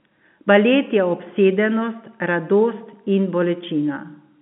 Balet je obsedenost, radost in bolečina.